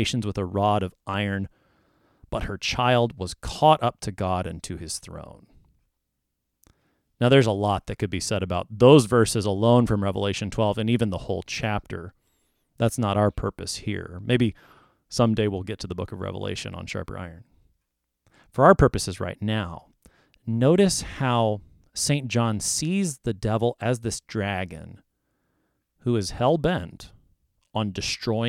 nations with a rod of iron, but her child was caught up to God and to his throne. Now, there's a lot that could be said about those verses alone from Revelation 12 and even the whole chapter. That's not our purpose here. Maybe someday we'll get to the book of Revelation on sharper iron. For our purposes right now, notice how St. John sees the devil as this dragon who is hell bent on destroying